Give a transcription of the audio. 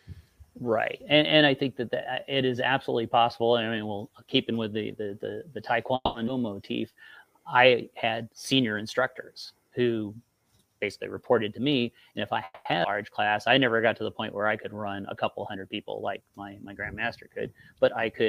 Right, and, and I think that, that uh, it is absolutely possible. I mean, well, keeping with the, the the the Taekwondo motif, I had senior instructors who basically reported to me. And if I had large class, I never got to the point where I could run a couple hundred people like my my grandmaster could, but I could